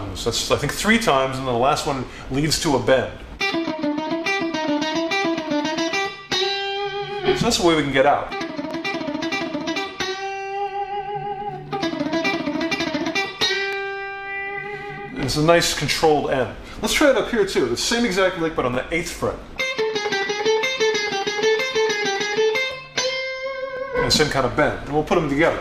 That's I think three times, and then the last one leads to a bend. that's the way we can get out. It's a nice controlled end. Let's try it up here too. The same exact lick, but on the eighth fret. And same kind of bend. And we'll put them together.